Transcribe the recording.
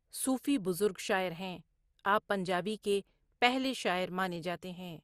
صوفی بزرگ شآعر ہیں آپ پنجابی کے پہلے شاعر مانے جاتے ہیں.